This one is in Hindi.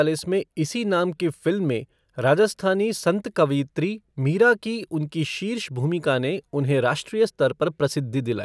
में इसी नाम की फ़िल्म में राजस्थानी संत कवयित्री मीरा की उनकी शीर्ष भूमिका ने उन्हें राष्ट्रीय स्तर पर प्रसिद्धि दिलाई।